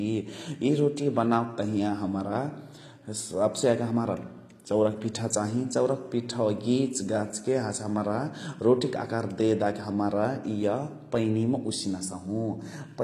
। इ रोटिय बनावके तहिया हमरा सबसे यागा हमार चौरक पिठा चाहे । चौरक पिठवा गिजगाजके हसे हमरा रोटिक आकार देदाके हमरा इअ पैनिमा उसिनसहु ।